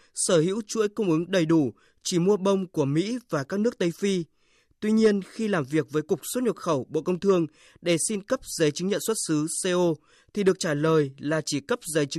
sở hữu chuỗi cung ứng đầy đủ, chỉ mua bông của Mỹ và các nước Tây Phi – Tuy nhiên, khi làm việc với Cục xuất nhập khẩu Bộ Công Thương để xin cấp giấy chứng nhận xuất xứ CO thì được trả lời là chỉ cấp giấy chứng